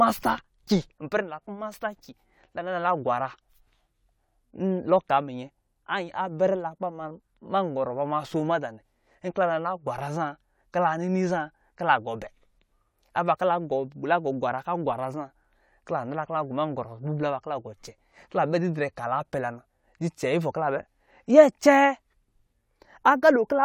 masta ki kɔ lane la na gwara lɔka abɛrɛ la kɔ ba ma magɔrɔ ba swo mada nɛ kɔ la na gwara za kɔ la nini za kɔ lagɔɔbɛ kɔ la gɔ magɔrɔ bubla ba gɔɔ cɛ kɔ labɛ didrɛ kaa lapɛla ma. Nyɛ cɛɛ, agalo kɔ